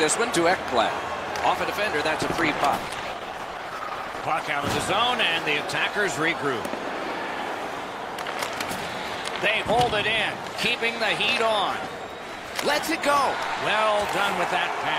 this one to Ekblad. Off a defender, that's a free pop puck out of the zone, and the attackers regroup. They hold it in, keeping the heat on. Let's it go. Well done with that